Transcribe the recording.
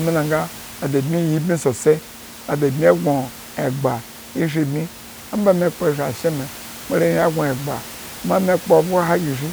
mi lo nga ada bmi yi bmi sosai, ada bmi gno egba eshrin bmi omba me kpo eshre ashe me moarewhi gno egba ma-me kpo obyoha greshri